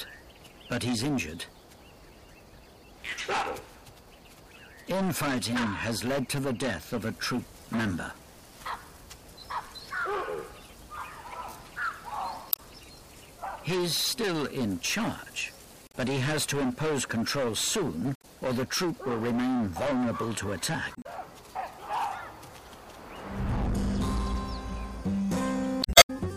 but he's injured. Infighting has led to the death of a troop member. He's still in charge, but he has to impose control soon or the troop will remain vulnerable to attack.